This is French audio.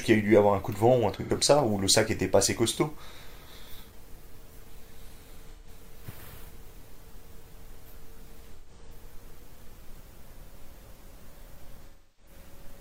qu'il y a eu dû avoir un coup de vent ou un truc comme ça, ou le sac était pas assez costaud.